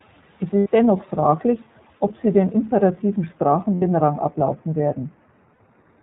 Es ist dennoch fraglich, ob sie den imperativen Sprachen den Rang ablaufen werden.